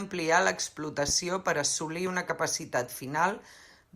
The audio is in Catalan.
ampliar l'explotació per assolir una capacitat final